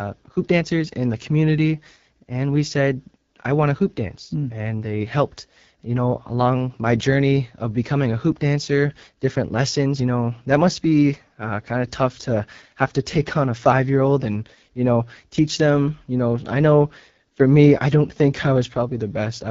hoop dancers in the community, and we said, "I want a hoop dance," mm. and they helped. You know, along my journey of becoming a hoop dancer, different lessons. You know, that must be uh, kind of tough to have to take on a five-year-old and you know teach them. You know, I know for me, I don't think I was probably the best. I